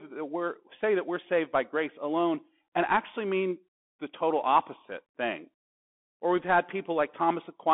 that, we're, say that we're saved by grace alone and actually mean the total opposite thing. Or we've had people like Thomas